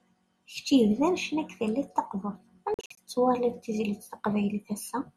Kečč yebdan ccna deg tallit taqburt, amek tettwaliḍ tizlit taqbaylit ass-a?